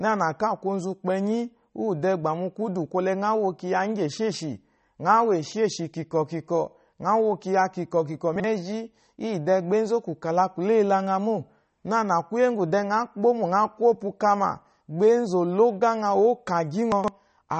nânà káa kwu onzu ukpɛnyí, úwù dɛɛ gbà mu kwúdù kwɔlɛ ŋá wo kyiya íŋgyì èshêshì, ŋá wo èshêshì kìkɔ̀ kìkɔ̀, ŋá wo kyiya kìkɔ̀ kìkɔ̀ mézhí, íyì dɛɛ gbá onzu é kwù kà la kwùléyi la ŋa mô, nânà kwúyé ŋgwù dɛɛ ŋá kpómò, ŋá kwú ópwu kamà, gbá énzù ò ló ógá ŋa, ó kàgyí ŋɔ, a